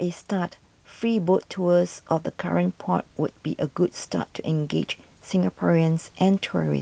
a start free boat tours of the current port could be a good start to engage Singaporeans and tourists